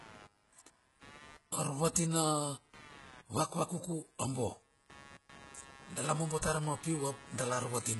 ar vatina vakvakuku a bo. Dala mombotar mapiu ap dala arvatina.